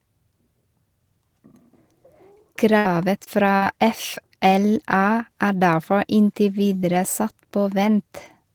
Kravet fra FLA er derfor inntil videre satt på vent.